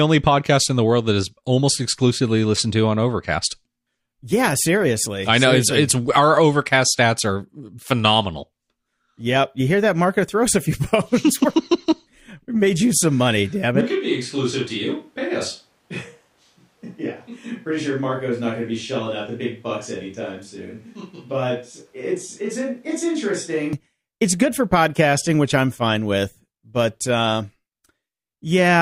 only podcast in the world that is almost exclusively listened to on Overcast. Yeah, seriously. I know seriously. it's it's our Overcast stats are phenomenal. Yep, you hear that, Marco? throws a few bones. we made you some money, damn it. We could be exclusive to you. Pay us yeah. Pretty sure Marco's not going to be shelling out the big bucks anytime soon. but it's it's it's interesting. It's good for podcasting, which I'm fine with. But uh, yeah,